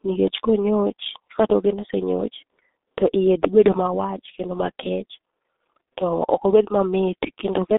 Nikech konyoch, ka toke no osenyoch, to iye dhi bedo ma wach kendo ma kech. To okobed ma mit kendo